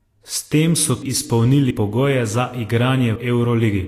S tem so izpolnili pogoje za igranje evroligi.